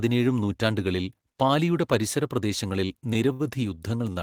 പതിനേഴും നൂറ്റാണ്ടുകളിൽ പാലിയുടെ പരിസര പ്രദേശങ്ങളിൽ നിരവധി യുദ്ധങ്ങൾ